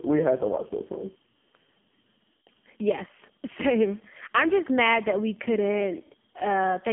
we had to watch this one. Yes, same. I'm just mad that we couldn't. Uh, thanks